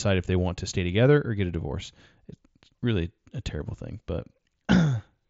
decide if they want to stay together or get a divorce. It's really a terrible thing, but that,